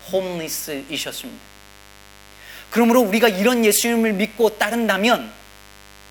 홈리스이셨습니다. 그러므로 우리가 이런 예수님을 믿고 따른다면